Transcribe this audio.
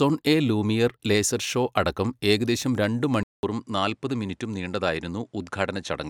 Son et lumiere laser show അടക്കം ഏകദേശം രണ്ട് മണിക്കൂറും നാൽപ്പത് മിനിറ്റും നീണ്ടതായിരുന്നു ഉദ്ഘാടന ചടങ്ങ്.